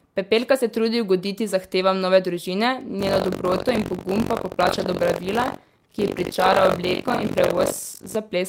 Pepelka se trudi ugoditi zahtevam nove družine, njeno dobroto in pogum pa poplača dobra vila, ki ji pričara obleko in prevoz za ples